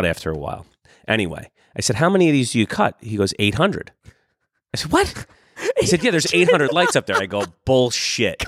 after a while. Anyway, I said, "How many of these do you cut?" He goes, 800. I said, "What?" He said, "Yeah, there's 800 lights up there." I go, "Bullshit."